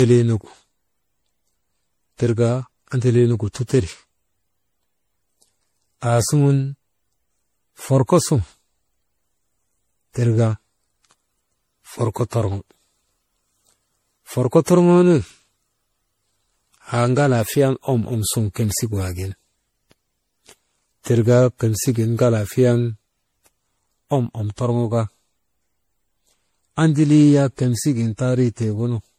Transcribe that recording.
andaliinugu tirka andaliinugu tuteri, aasuŋun forko suŋ tirka, forko toroŋ forko torŋoo nun haa ŋalaa fiyan om om suŋ kimsikwaagin tirka kimsigin ŋalaa fiyan om om torŋoka andalii yak kimsigin taarii gunu.